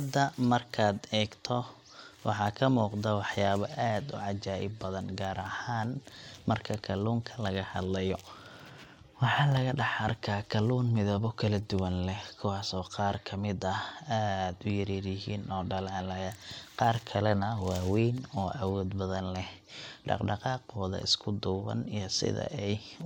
Badda markaad eegto, waxaa ka muuqda waxyaabo aad u cajaa'ib badan, gaar ahaan marka kalluunka laga hadlayo. Waxaa laga dhex arki karaa kalluun midabbo kala duwan leh, kuwaas oo qaar ka mid ah aad u yaryihiin oo dhalaalaya, qaar kalena waa waaweyn oo awood badan leh. Dhaqdhaqaaqooda isku duuban iyo sida ay